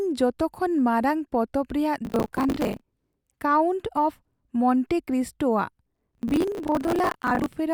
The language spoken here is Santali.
ᱤᱧ ᱡᱚᱛᱚᱠᱷᱚᱱ ᱢᱟᱨᱟᱝ ᱯᱚᱛᱚᱵ ᱨᱮᱭᱟᱜ ᱫᱳᱠᱟᱱ ᱨᱮ "ᱠᱟᱣᱩᱱᱴ ᱚᱯᱷ ᱢᱚᱱᱴᱮ ᱠᱨᱤᱥᱴᱳ" ᱟᱜ ᱵᱤᱱᱵᱚᱫᱚᱞᱟᱜ ᱟᱹᱨᱩᱯᱷᱮᱨᱟᱣ